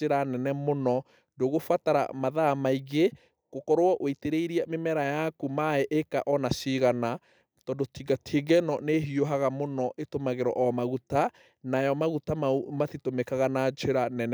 njĩra nene mũno, ndũgũbatara mathaa maingĩ gũkorwo ũitĩrĩirie mĩmera yakũ maĩ ĩka ona cigana, tondũ tingatinga ĩno nĩĩhiũhaga mũno, ĩtũmagĩra o magũta, nayo magũta maũ matitũmĩkaga na njĩra nene